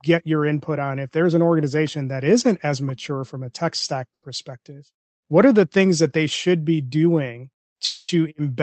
get your input on if there's an organization that isn't as mature from a tech stack perspective, what are the things that they should be doing to embed